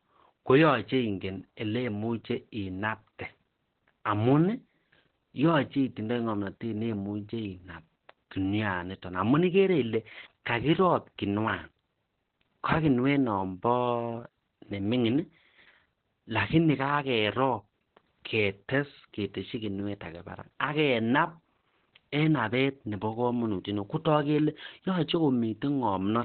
koyachei ingen oleimuch inapte amun yachei itinye inaia inap amu ikere ile akirop kuniet neming'in aketes alak kotok kole yachei komitei ngomnatet